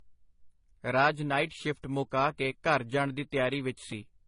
ਰਾਜ night shift ਮੁਕਾ ਕੇ ਘਰ ਜਾਣ ਦੀ ਤਿਆਰੀ ਵਿਚ ਸੀ.